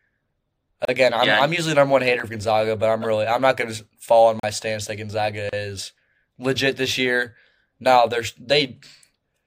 Again, I'm, yeah. I'm usually number one hater of Gonzaga, but I'm really I'm not going to fall on my stance that Gonzaga is legit this year. Now there's they.